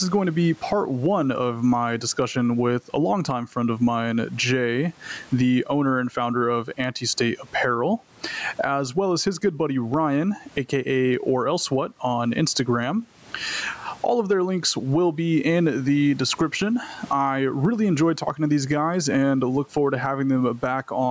is going to be part one of my discussion with a longtime friend of mine, Jay, the owner and founder of Anti State Apparel, as well as his good buddy Ryan, aka Or Else What, on Instagram. All of their links will be in the description. I really enjoyed talking to these guys and look forward to having them back on